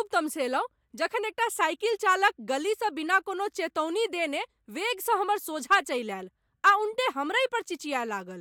तमसयलहुँ जखन एकटा साइकिल चालक गलीसँ बिना कोनो चेतौनी देने वेगसँ हमर सोझाँ चलि आयल आ उनटे हमरहिपर चिचिआय लागल।